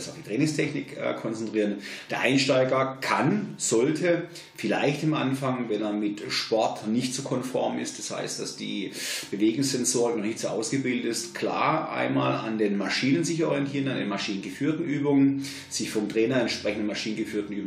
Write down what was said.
besser auf die Trainingstechnik äh, konzentrieren. Der Einsteiger kann, sollte vielleicht im Anfang, wenn er mit Sport nicht so konform ist, das heißt, dass die Bewegungssensorik noch nicht so ausgebildet ist, klar einmal an den Maschinen sich orientieren, an den maschinengeführten Übungen, sich vom Trainer entsprechend maschinengeführt geführten Übungen